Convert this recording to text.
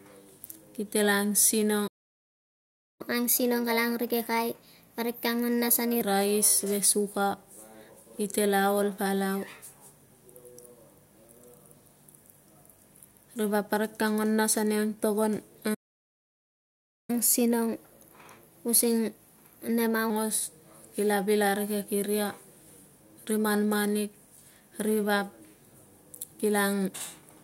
Kite langsingong angsinong kala angrikek ai parik kia nguan nas ani rais ve sukae kile la ol palau rivap parik kia nguan nas ni ang togon angsinong using nen aungas kila vil ari kek iria ri man manik rivap kila ang